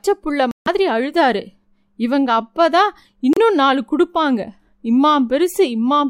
பச்சை புள்ள மாதிரி அழுதாரு இவங்க அப்போ தான் இன்னும் நாலு கொடுப்பாங்க இம்மாம் பெருசு இம்மாம்